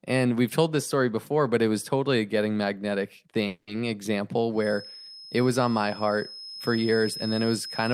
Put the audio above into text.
And we've told this story before, but it was totally a getting magnetic thing example where it was on my heart for years, and then it was kind of on our